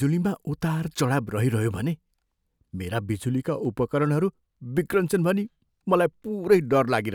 बिजुलीमा उतारचढाव रहिरह्यो भने मेरा बिजुलीका उपकरणहरू बिग्रन्छन् भनी मलाई पुरै डर